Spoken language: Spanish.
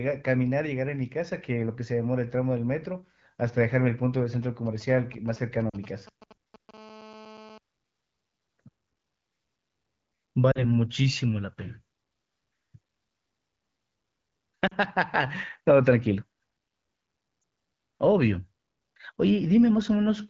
llegar, caminar y llegar a mi casa que lo que se demora el tramo del metro hasta dejarme el punto del centro comercial que- más cercano mi casa. Vale muchísimo la pena. No, tranquilo, obvio. Oye, y dime más o menos